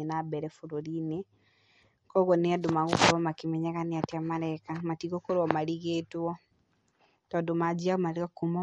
nambere bũrũri-inĩ. Koguo nĩ andũ megũkũra makĩmenyaga nĩ atĩa mareka matigũkũra marigĩtwo tondũ manjia kuuma